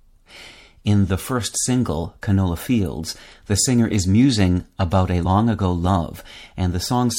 in the first single, Canola Fields, the singer is musing about a long ago love, and the song